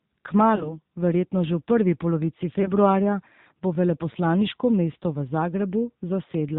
Kmalu, verjetno že v prvi polovici februarja, bo veleposlaniško mesto v Zagrebu zasedla